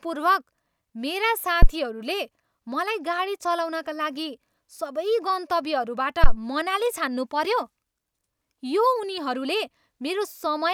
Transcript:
मेरा साथीहरूले मलाई गाडी चलाउनका लागि सबै गन्तव्यहरूबाट मनाली छान्नुपऱ्यो? यो उनीहरूले मेरो समय